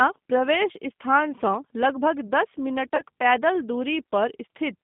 प्रवेश स्थानसँ लगभग दस मिनटक पैदल दूरी पर स्थित